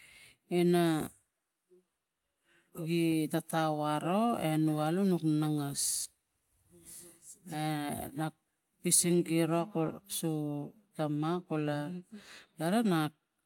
ina gi tatau aro e nuk ngangas e na pising giros su tamak kula gara